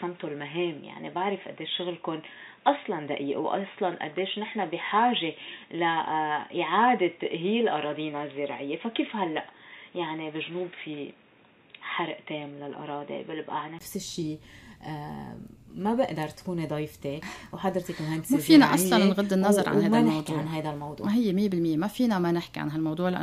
قسمتوا المهام يعني بعرف قديش شغلكم اصلا دقيق واصلا قديش نحن بحاجه لاعاده آه، تاهيل اراضينا الزراعيه فكيف هلا يعني بجنوب في حرق تام للأراضي بلبقى نفس الشيء آه، ما بقدر تكوني ضيفتي وحضرتك مهندسة ما فينا اصلا نغض النظر عن هذا الموضوع عن هذا الموضوع ما هي 100% ما فينا ما نحكي عن هالموضوع لانه